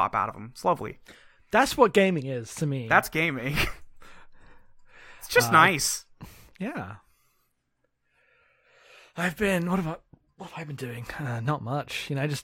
pop out of them. It's lovely. That's what gaming is to me. That's gaming. it's just uh, nice. Yeah. I've been, what about what have I been doing? Uh, not much. You know, just